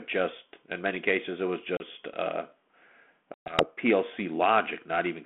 just, in many cases, it was just uh, PLC logic, not even